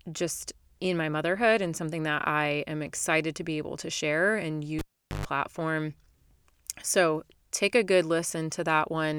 just in my motherhood and something that I am excited to be able to share and using platform. So, take a good listen to that one.